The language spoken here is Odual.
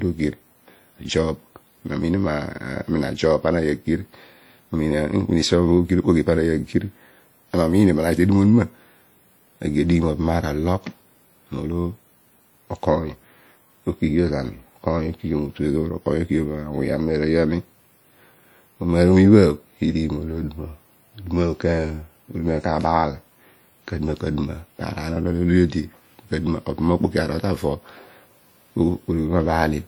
ajob ana miin esi oghi ogir mana naaghi agir ana omiinio pana ghi tedun onuma aki adighi mobam aar alogh molo okoiy okighio zanu okoiy okighio motu ezoor. okoiy okighio mawuny ami na aroiy ami kaduma kaduma aar lo ole odi. obam okpoki arol tavo pologhi obaalio